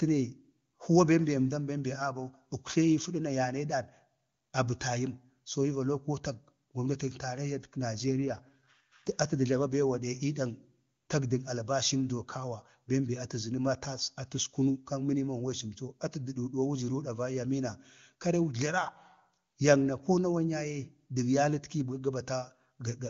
ne huwa bem be əmda abau, uktle ye fədə na ya nee dan abqtayam. gaado duwo yu va lokotag gomnatək taraiyya nijeriya atə də jləmə bewade ii dag tagdag albashimdo kawa bem be atə zənəma atəskunu kan minimam wej əmco atu də duduwa wujəru davaiyya mena kareu jləra, yanna ko nawan yaye dəg yalətki gə bata ga